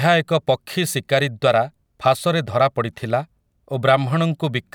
ଏହା ଏକ ପକ୍ଷୀ ଶିକାରୀ ଦ୍ୱାରା ଫାଶରେ ଧରାପଡ଼ିଥିଲା ଓ ବ୍ରାହ୍ମଣଙ୍କୁ ବିକ୍ରି